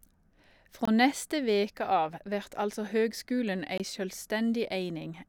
Frå neste veke av vert altså høgskulen ei sjølvstendig eining,